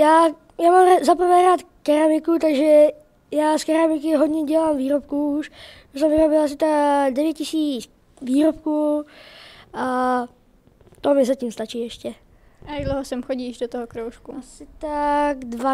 já, já mám prvé rád keramiku, takže já z keramiky hodně dělám výrobků už. Jsem vyrobila asi ta 9000 výrobku a to mi zatím stačí ještě. A jak dlouho sem chodíš do toho kroužku? Asi tak dva